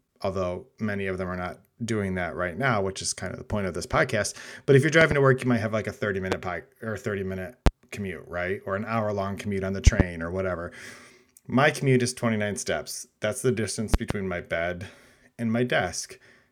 although many of them are not doing that right now, which is kind of the point of this podcast. But if you're driving to work, you might have like a 30 minute pie or 30 minute commute, right? Or an hour long commute on the train or whatever. My commute is 29 steps. That's the distance between my bed and my desk.